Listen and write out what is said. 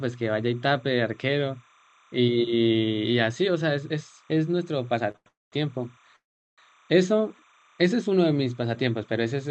pues que vaya y tape de arquero, y, y así, o sea, es, es, es nuestro pasatiempo. Eso, ese es uno de mis pasatiempos, pero ese es